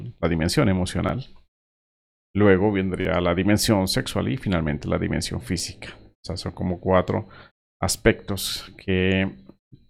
la dimensión emocional. Luego vendría la dimensión sexual y finalmente la dimensión física. O sea, son como cuatro aspectos que